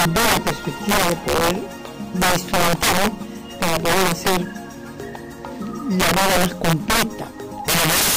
Que vi la perspectiva de poder, de instrumentarme para poder hacer la vida más completa. En honor a su